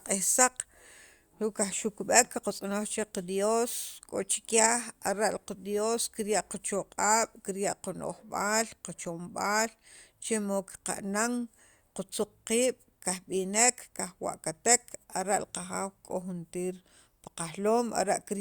chaq'iij saq kajxukb'ek qaqatz'onoj chek qa Dios k'o chikyaaj ara' li qa Dios kirya' qachoq'ab' kirya' qano'jb'aal qachomb'aal che mod qa'nan qatzoq qiib' kajb'inek kajwa'katek ara' li qajaaw k'o juntir pi qajloom ara' kirya'